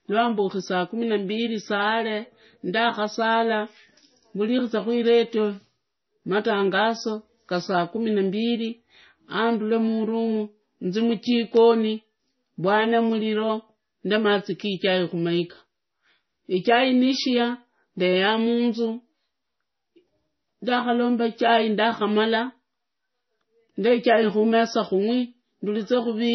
Lwambuki sakumi na mbili saale, ndakasala mburikizire iredio, matangazo ga sakumi na mbili, andure murumu nzi mujikoni bwane muliro, ndemu mazi gi ichai kumaiga, ichai nishiya ndeyaa munza, ndakholomba ichai ndatihamala nde ichai khumeza khungwi, ndurizekha